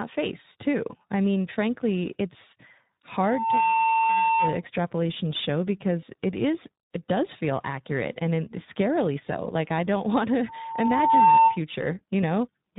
face, too. I mean, frankly, it's hard to watch some of the extrapolation show because it is it does feel accurate and it, scarily so. Like I don't want to imagine that future, you know?